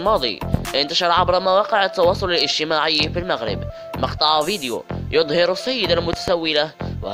الماضي انتشر عبر مواقع التواصل الاجتماعي في المغرب مقطع فيديو يظهر السيدة المتسولة